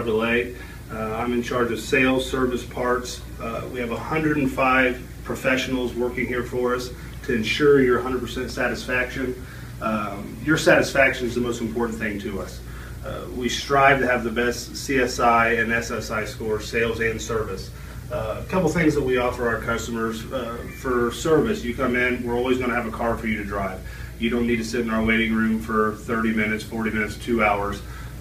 Chevrolet. Uh, I'm in charge of sales, service parts. Uh, we have 105 professionals working here for us to ensure your 100% satisfaction. Um, your satisfaction is the most important thing to us. Uh, we strive to have the best CSI and SSI scores, sales and service. Uh, a couple things that we offer our customers uh, for service. You come in, we're always going to have a car for you to drive. You don't need to sit in our waiting room for 30 minutes, 40 minutes, two hours.